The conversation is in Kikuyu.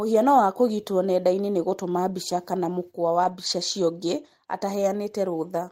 mũhano wa kũũgitwo nenda-inĩ nĩ gũtũma mbica kana mũkwa wa mbica ciongĩ ataheyanĩte rũtha.